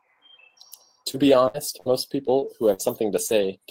To be honest, most people who have something to say